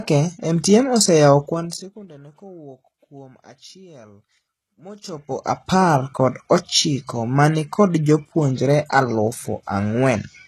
MTM oseyao kwand sikundene kowuok kuom a chiel mochopo apar kod ochiko manikod jopuonjre alufu ang'wen.